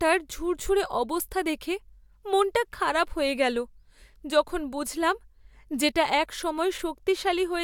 ঝুরঝুরে অবস্থা দেখে মনটা খারাপ হয়ে গেল যখন বুঝলাম যেটা এক সময় শক্তিশালী হয়ে